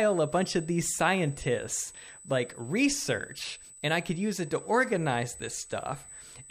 a bunch of these scientists like research and I could use it to organize this stuff."